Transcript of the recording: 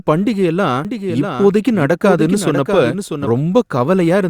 பண்டிகை எல்லாம் இப்போதைக்கு நடக்காதுன்னு சொன்னப்ப ரொம்ப கவலையா